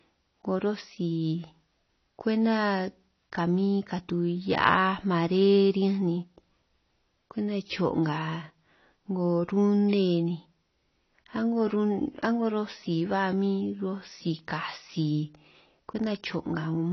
'ngo rosi kwenta kamin katu hia'aj mare riñanj ni kwenta cho' nga 'ngo rune ni, a'ngo ru' rosi ba min rosi katsi kwenta cho' nga 'ngo